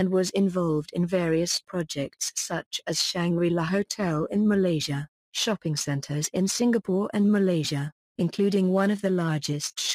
and was involved in various projects such as Shangri-La Hotel in Malaysia, shopping centers in Singapore and Malaysia, including one of the largest